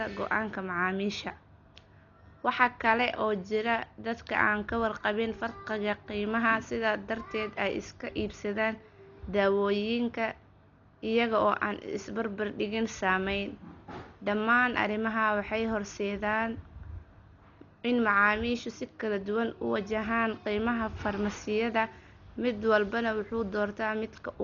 go’aanka macamisha. Waxa kale oo jira dadka aan ka warqabin farqiga qiimaha, sidaas darteedna ay iska iibsadaan daawooyinka iyaga oo aan is barbardhig sameyn. Dhammaan arrimahan waxay horseedaan in macamishu si kala duwan u wajahaan qiimaha farmasiyada, mid walbana wuxuu doortaa midka